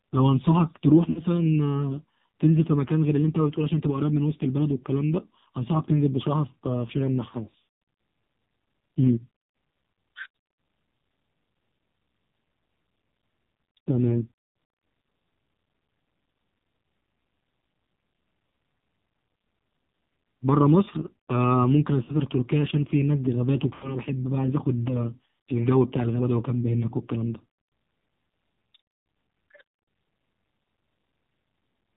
لو انصحك تروح مثلا آه، تنزل في مكان غير اللي انت بتقول عشان تبقى قريب من وسط البلد والكلام ده انصحك تنزل بصراحه في في شارع النحاس مم. تمام بره مصر آه ممكن اسافر تركيا عشان في هناك غابات وكده بحب بقى عايز اخد آه، الجو بتاع الغابه ده وكامب هناك والكلام ده